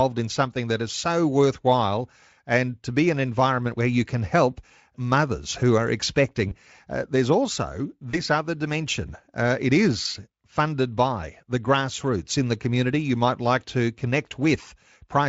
in something that is so worthwhile and to be an environment where you can help mothers who are expecting. Uh, there's also this other dimension. Uh, it is funded by the grassroots in the community. You might like to connect with